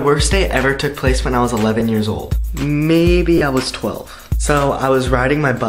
worst day ever took place when I was 11 years old. Maybe I was 12. So I was riding my